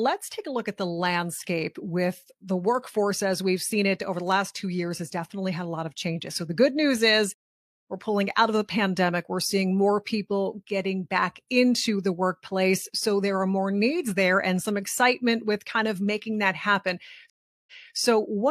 let's take a look at the landscape with the workforce as we've seen it over the last two years has definitely had a lot of changes. So the good news is we're pulling out of the pandemic. We're seeing more people getting back into the workplace. So there are more needs there and some excitement with kind of making that happen. So, what